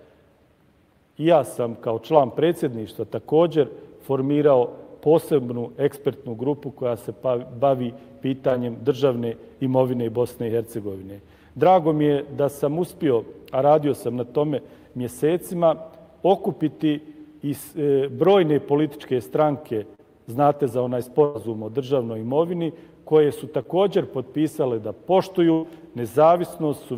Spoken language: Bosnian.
ja sam kao član predsjedništva također formirao posebnu ekspertnu grupu koja se pa, bavi pitanjem državne imovine Bosne i Hercegovine. Drago mi je da sam uspio, a radio sam na tome mjesecima, okupiti e, brojne političke stranke znate za onaj sporazum o državnoj imovini, koje su također potpisale da poštuju nezavisnost,